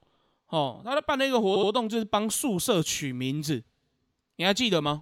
哦，他办了一个活动，就是帮宿舍取名字，你还记得吗？